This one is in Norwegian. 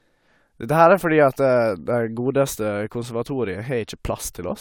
Dette her er fordi at det godeste Konservatoriet har ikke plass til